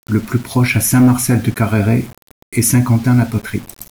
le plus proches à Saint-Marcel-de-Careiret et Saint-Quentin-la-Poterie.